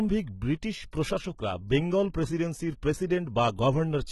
British প্রশাসকরা বেঙ্গল প্রেসিডেন্সির president বা গভর্নর